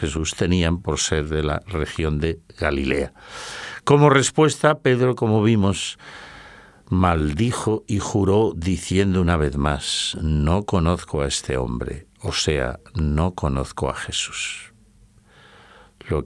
Jesús tenían por ser de la región de Galilea. Como respuesta, Pedro, como vimos, maldijo y juró diciendo una vez más, no conozco a este hombre, o sea, no conozco a Jesús. Lo